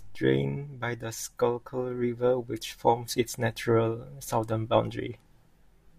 drained by the Schuylkill River which forms its natural southern boundary.